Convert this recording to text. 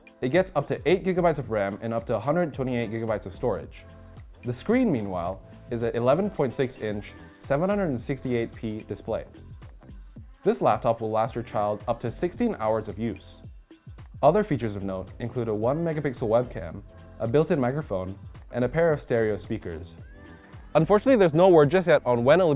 It gets up to 8GB of RAM and up to 128GB of storage, the screen, meanwhile, is an 11.6-inch 768p display. This laptop will last your child up to 16 hours of use. Other features of note include a 1 megapixel webcam, a built-in microphone, and a pair of stereo speakers. Unfortunately, there's no word just yet on when it will